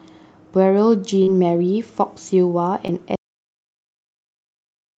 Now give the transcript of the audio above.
Beurel Jean Marie Fock Siew Wah and S